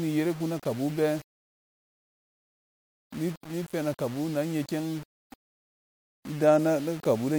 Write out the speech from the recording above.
ni iyerek wu nɛ kabu bɛ. Ni fɛ na kabu nan ye ky ng ida na kabu da